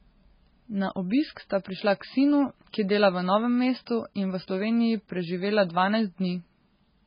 Na obisk sta prišla k sinu, ki dela v Novem mestu, in v Sloveniji preživela dvanajst dni.